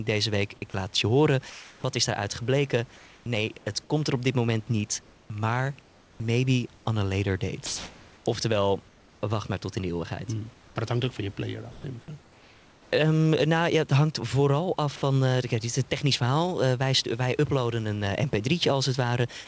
deze week. Ik laat je horen. Wat is daaruit gebleken? Nee, het komt er op dit moment niet, maar maybe on a later date. Oftewel, wacht maar tot in de eeuwigheid. Hmm. Maar dat hangt ook van je player af, denk ik aan. Ehm, nou ja, het hangt vooral af van. Uh, eh, dit is een technisch verhaal. Eh, wij, wij uploaden een uh, eh, MP3'tje als het ware.